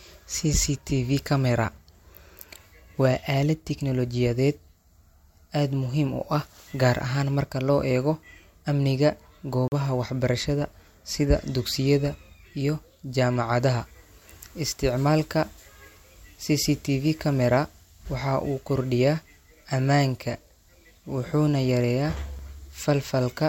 CCTV camera waa aalada teknoolojiyadeed aad muhiim u ah gaar ahaan marka loo eego aminga , goobaha waxbarashada sida dugsiyada iyo jaamacadaha. isticmaalka cctv caamera wuxuu kor dhiya amaanka wuxuuna yareeya falaka